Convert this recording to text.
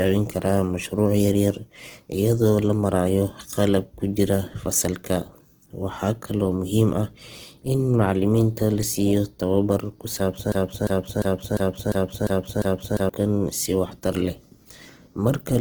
tijaabin karaa mashruuc yar iyadoo loo marayo qalab ku jira fasalka. Waxaa kaloo muhiim ah in macallimiinta la siiyo tababar ku saabsan qalabkan si waxtar leh. Marka